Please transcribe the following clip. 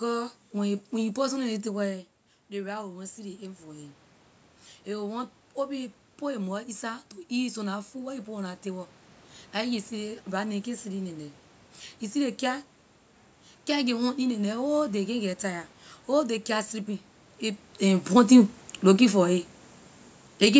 because when a when you put something on ley table here ley rat will want see ley end for it a will want open put a mouth inside to eat some la food where you put on la table la a ley can say rat neh can’t sleep in ley night you see ley cat cat can want eat in ley night whole day a can’t get tire whole day cat sleeping hunting looking for it a can